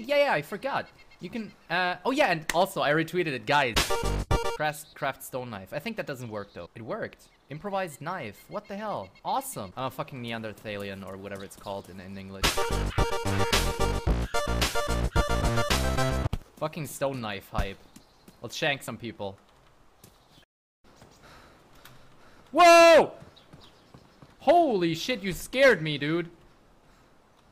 yeah, yeah, I forgot. You can, uh, oh yeah, and also I retweeted it, guys. Craft, craft stone knife. I think that doesn't work though. It worked. Improvised knife. What the hell? Awesome. I'm a fucking Neanderthalian or whatever it's called in, in English. Fucking stone knife hype. Let's shank some people. Whoa! Holy shit, you scared me, dude.